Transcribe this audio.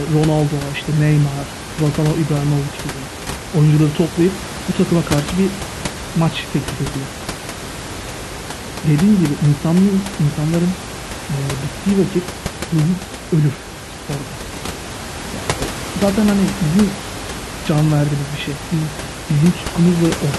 Ronaldo, işte Neymar, Zlatan İbrahimovic gibi oyuncuları toplayıp bu takıma karşı bir maç teklif ediyor. Dediğin gibi insanlığın insanların e, bittiği vakit ruhu ölür sporda. Ya o, zaten hani bizim can verdiğimiz bir şey. Biz bizim tutkumuzla ortaya